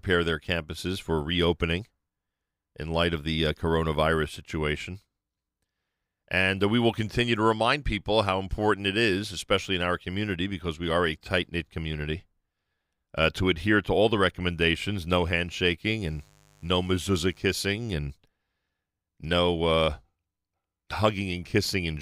prepare their campuses for reopening in light of the uh, coronavirus situation. And uh, we will continue to remind people how important it is, especially in our community, because we are a tight knit community, uh, to adhere to all the recommendations no handshaking and no mezuzah kissing and no uh, hugging and kissing in